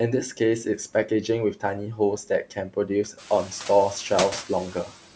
in this case it's packaging with tiny holes that can produce on store shelves longer